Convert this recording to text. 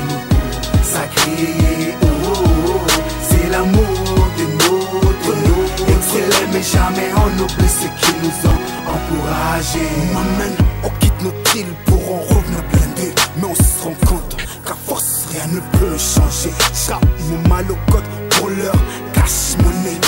nous pousse à crier. Oh, oh, oh. C'est l'amour de nos, de nos. Excellent, mais jamais on oublie ceux qui nous ont encouragés. Maman, on quitte nos îles pour en revenir blindés. Mais on se rend compte qu'à force, rien ne peut changer. Chaque mon mal au code pour leur cache-monnaie.